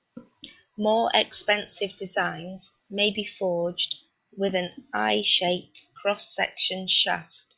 More expensive designs may be forged with an I-shaped cross-section shaft.